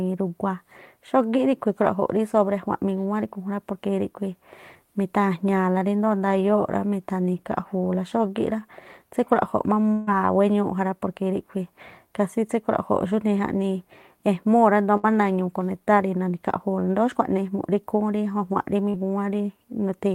rugua xógí riꞌkhui̱ ikhruaꞌjo̱ꞌ rí sobre a̱jua̱nꞌ migúwán ríꞌkhui̱ jún porque ríꞌkhui̱. Mi̱tha̱jña̱a̱-la ríndoo̱ ndayoo̱ꞌ rá, mi̱tha̱ni̱ khaꞌju̱u̱la xógíꞌ rá, tsíkhruaꞌjo̱ꞌ má mbaa̱ wéñuu ja rá porque kasí tsíkhruaꞌjo̱ꞌ xú ꞌjaꞌnii ejmúu̱ rá, ndoo̱ má na̱ñuu konektár, na̱ni̱ khaꞌju̱u̱la ndoo̱ xkuaꞌnii ju̱mu̱ꞌ rí ikhúún rí a̱jua̱nꞌ rí migúwán rí.